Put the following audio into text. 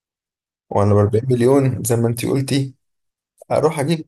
وانا ب 40 مليون زي ما انت قلتي اروح اجيب